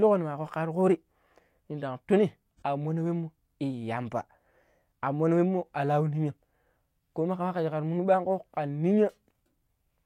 illuko nema kokko nwaru kuri nin ndan tuni an munu wenimu yamba an mono wemmo awolem kuma kakko ƙar lu ɓangko lau ninya